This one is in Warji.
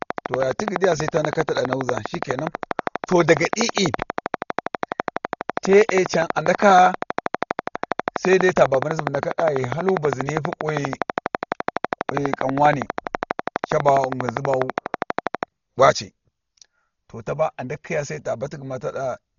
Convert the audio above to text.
to ya tigyiɗiya sai tu ndaka tu ba nahuʒa shikenan, to daga ɗi'i te'e can a ndaka–sai dai ta babunasi bu ndaka ɗa ai ghi halu baʒiniyi pu kwi kwi ƙan wane ca ba nginʒi ba wace to taba a ndakyi Sai a batti gma ta ɗa